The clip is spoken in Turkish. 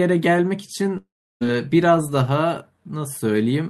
yere gelmek için e, biraz daha nasıl söyleyeyim